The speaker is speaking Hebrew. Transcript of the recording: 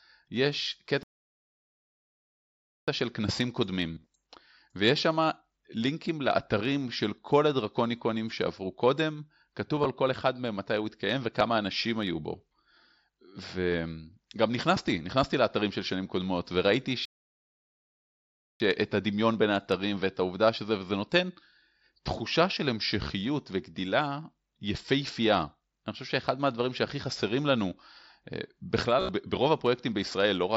יש קטע של כנסים קודמים. ויש שם לינקים לאתרים של כל הדרקוניקונים שעברו קודם, כתוב על כל אחד מהם מתי הוא התקיים וכמה אנשים היו בו. וגם נכנסתי, נכנסתי לאתרים של שנים קודמות וראיתי שאת הדמיון בין האתרים ואת העובדה שזה וזה נותן תחושה של המשכיות וגדילה יפייפייה. אני חושב שאחד מהדברים שהכי חסרים לנו אה, בכלל ברוב הפרויקטים בישראל לא רק